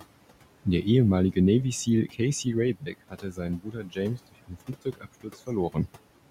Der ehemalige Navy Seal Casey Ryback hat seinen Bruder James durch einen Flugzeugabsturz verloren.